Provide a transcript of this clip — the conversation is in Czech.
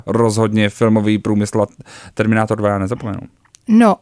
rozhodně filmový průmysl a Terminator 2 já nezapomenu. No